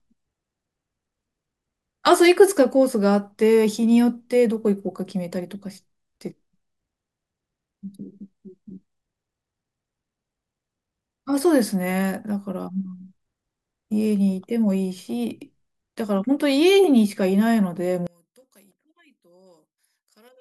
あ、そう、いくつかコースがあって、日によってどこ行こうか決めたりとかして。あ、そうですね。だから、家にいてもいいし、だから本当に家にしかいないので、もうどっか行かないと、体